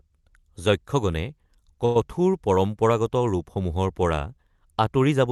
যক্ষগণে কঠোৰ পৰম্পৰাগত ৰূপসমূহৰ পৰা আঁতৰি